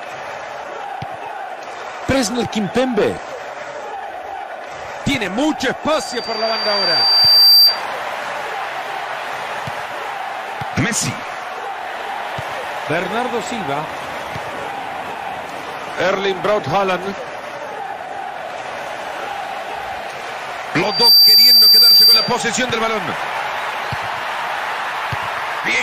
Presnel Kimpembe. Tiene mucho espacio por la banda ahora. Messi. Bernardo Silva Erling Braut Haaland. Los dos queriendo quedarse con la posesión del balón. viene